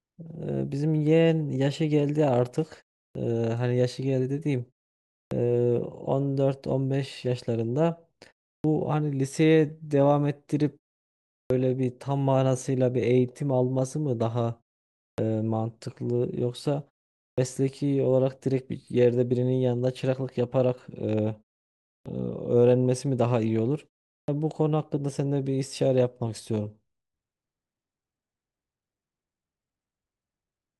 e, bizim yeğen yaşı geldi artık. hani yaşı geldi dediğim e, 14-15 yaşlarında. Bu hani liseye devam ettirip böyle bir tam manasıyla bir eğitim alması mı daha e, mantıklı yoksa mesleki olarak direkt bir yerde birinin yanında çıraklık yaparak e, e, öğrenmesi mi daha iyi olur? Yani bu konu hakkında seninle bir istişare yapmak istiyorum.